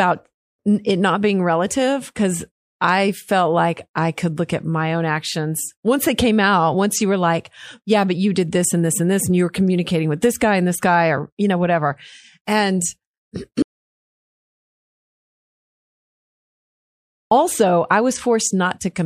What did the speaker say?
about it not being relative because I felt like I could look at my own actions once they came out. Once you were like, yeah, but you did this and this and this, and you were communicating with this guy and this guy, or, you know, whatever. And also, I was forced not to